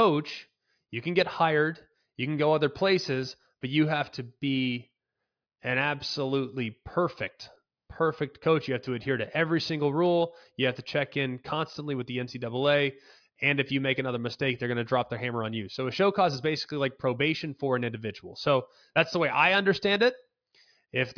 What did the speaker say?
coach, you can get hired, you can go other places, but you have to be an absolutely perfect perfect coach. You have to adhere to every single rule. You have to check in constantly with the NCAA. And if you make another mistake, they're going to drop their hammer on you. So a show cause is basically like probation for an individual. So that's the way I understand it. If